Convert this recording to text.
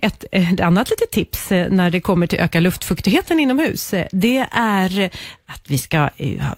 ett, ett annat litet tips eh, när det kommer till öka luftfuktigheten inomhus. Eh, det är att vi ska eh,